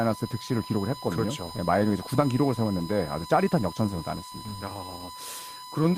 마이너스 득실을 기록을 했거든요. 그렇죠. 예, 마이너에서 구단 기록을 세웠는데 아주 짜릿한 역전승을 따냈습니다. 음. 아, 그런데